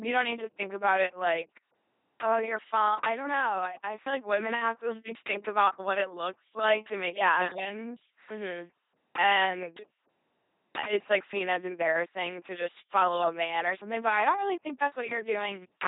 you don't need to think about it like, Oh, you're fall. I don't know. I, I, feel like women have to like think about what it looks like to make yeah. decisions. Mm-hmm. And uh, it's like seen as embarrassing to just follow a man or something. But I don't really think that's what you're doing